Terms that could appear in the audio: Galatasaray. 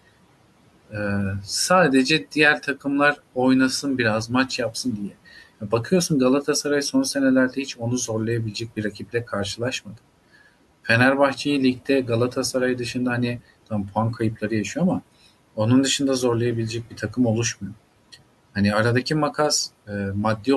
e, sadece diğer takımlar oynasın biraz maç yapsın diye. Ya bakıyorsun Galatasaray son senelerde hiç onu zorlayabilecek bir rakiple karşılaşmadı. Fenerbahçe'yi ligde Galatasaray dışında hani tam puan kayıpları yaşıyor ama onun dışında zorlayabilecek bir takım oluşmuyor. Hani aradaki makas e, maddi